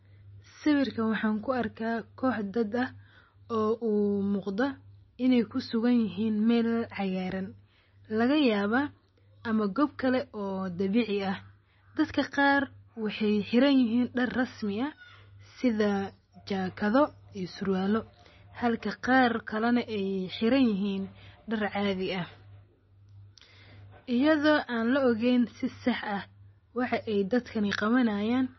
Sawirkaan waxan ku arka koox daad aah oo mooqda inay kusuganiyihn meel cagaran lagayaaba ama goob kale ee dabici aah. Daadka qaar waxay xiranyihiin daar rasmi aah sidha jacket dho iyo surwaalo halka qaar kale na ay xiranyihiin daar caadhi ah. Iyadho aan laogeen si sax aah waxay aay daakan qawanayan